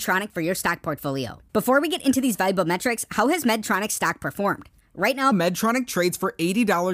Medtronic for your stock portfolio. Before we get into these valuable metrics, how has Medtronic stock performed? Right now, Medtronic trades for